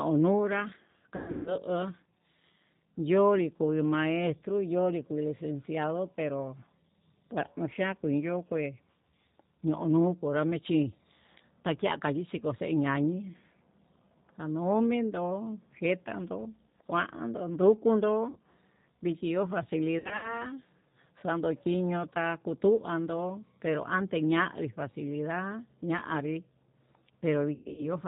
nunrá kando'o ynri koi maestro yonri kuu licenciado ka'a pero kanxhian ke yo kue, ñonu'o konra mechí taxhia kaxe'e koxhe ñanii kanumin ndo'o chí ketandó kuando nrukudó vichí ho falicidad xakunduñio ta kuu kuandó pero ante ñanri facilida ña'anrí peri vi iho